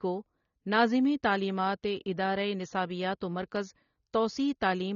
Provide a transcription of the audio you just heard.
کو ناظم تعلیمات ادارہ نصابیات و مرکز توسیع تعلیم